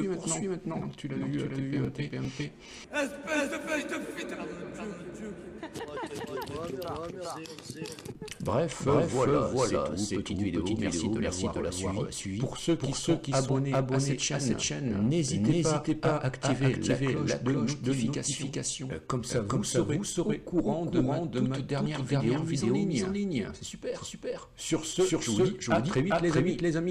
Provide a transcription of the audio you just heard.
poursuit maintenant, maintenant que tu l'as vu à TPMP. Espèce de Bref, voilà, c'est tout, petite vidéo, merci de l'avoir suivi. Pour ceux qui sont abonnés à cette chaîne, n'hésitez pas à activer la cloche de notification. Euh, comme ça, vous serez au courant de ma toute dernière vidéo mise en ligne. C'est super sur ce, je vous dis à très vite les